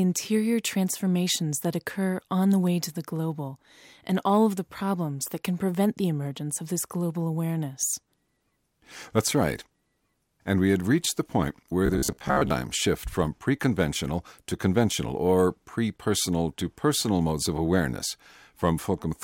interior transformations that occur on the way to the global and all of the problems that can prevent the emergence of this global awareness. That's right. And we had reached the point where there's a paradigm shift from pre conventional to conventional or pre personal to personal modes of awareness, from Fulcrum